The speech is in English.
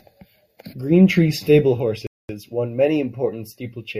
Greentree Stable horses won many important steeplechase